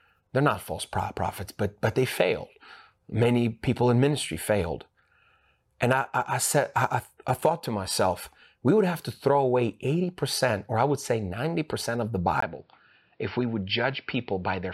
they're not false pro- prophets, but, but they failed. Many people in ministry failed. And I, I, I said, I, I thought to myself, we would have to throw away 80%, or I would say 90% of the Bible if we would judge people by their